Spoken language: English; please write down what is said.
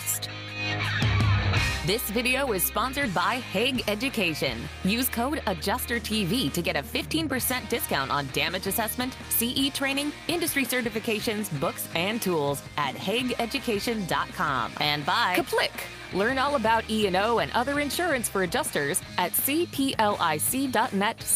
This video is sponsored by HAAG Education. Use code ADJUSTERTV to get a 15% discount on damage assessment, CE training, industry certifications, books, and tools at haageducation.com. And by Kaplick. Learn all about E&O and other insurance for adjusters at cplic.net